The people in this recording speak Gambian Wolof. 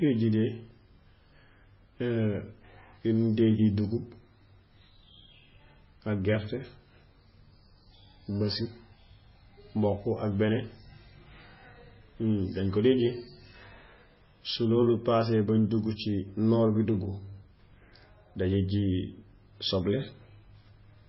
tee ji de, dañ dee ji dugub ak gerte, bësi, mboq ak ben, ñun dañ ko dee ji. Su loolu paasee ba ñu dugg ci noor bi duggu dañuy ji soble,